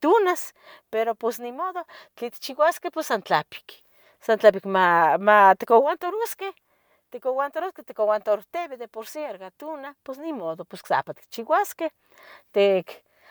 tunas, pero pos nimodo, quetchiuasqueh pos san tlapic, san tlapic ma matcaguantarusqueh, ticaguantarusqueh, ticaguantarohtibe de por si arga tuna, pos nimodo pos ocsehpa tchiuasqueh, tic